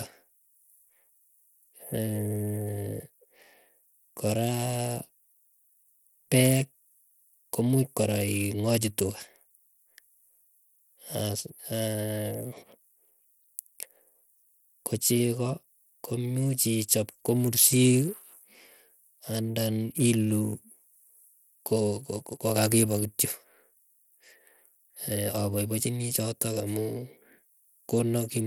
kora peek komuuch kora tuga. Aas kochego koimuuch ichop mursiik, andan iluu ko kokakipoo kityok apaipachinii chotok amuu kono